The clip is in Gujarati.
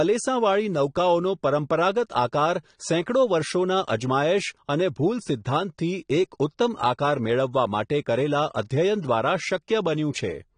હલેસાં વાળી નૌકાઓનો પરંપરાગત આકાર સેંકડો વર્ષોના અજમાયશ અને ભૂલ સિદ્ધાંતથી એક ઉત્તમ આકાર મેળવવા માટે કરેલા અધ્યયન દ્વારા શક્ય બન્યું છે.